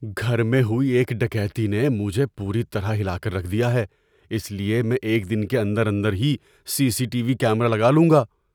گھر میں ہوئی ایک ڈکیتی نے مجھے پوری طرح ہلا کر رکھ دیا ہے، اس لیے میں ایک دن کے اندر اندر ہی CCTV camera لگا لوں گا۔